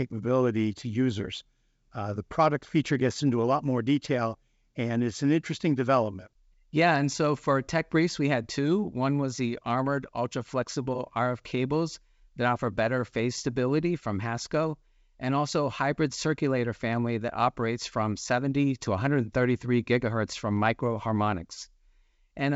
capability to users. Uh, the product feature gets into a lot more detail, and it's an interesting development. Yeah, and so for tech briefs, we had two. One was the armored, ultra flexible RF cables that offer better phase stability from Hasco, and also hybrid circulator family that operates from 70 to 133 gigahertz from Micro Harmonics. And